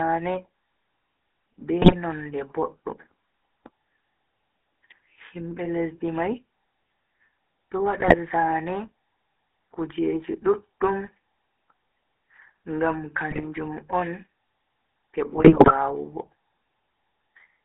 zane, be nonde boddum. Himbe lesdi mai do wada zane kujeji duddm ngam kanjum on be buri wawugo.